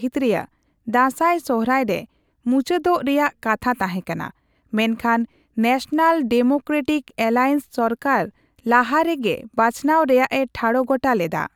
ᱨᱮᱭᱟᱜ ᱫᱟᱥᱟᱭᱼᱥᱚᱦᱨᱟᱭᱼᱨᱮ ᱢᱩᱪᱟᱹᱫᱚᱜ ᱨᱮᱭᱟᱜ ᱠᱟᱛᱷᱟ ᱛᱟᱦᱮᱸᱠᱟᱱᱟ, ᱢᱮᱱᱠᱷᱟᱱ ᱱᱮᱥᱱᱟᱞ ᱰᱮᱢᱳᱠᱨᱮᱴᱤᱠ ᱮᱞᱟᱭᱮᱱᱥ ᱥᱚᱨᱠᱟᱨ ᱞᱟᱦᱟᱨᱮ ᱜᱮ ᱵᱟᱪᱷᱱᱟᱣ ᱨᱮᱭᱟᱜᱼᱮ ᱴᱷᱟᱲᱚ ᱜᱚᱴᱟ ᱞᱮᱫᱟ ᱾